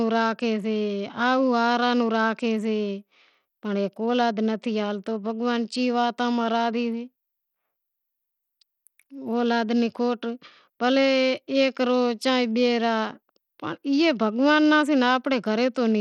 نوں راکھے سے ہاہوآرا نیں راکھے سے پنڑ اولاد نیں آلتو پنڑ بھگوان الائے کی واتاں ماں راضی بھلیں ہیک سے یا بئے ریا ای بھگوان سے ایئے ناں آنپڑے گھرے تو